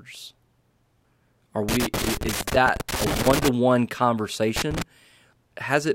Are we is that a one-to-one conversation? Has it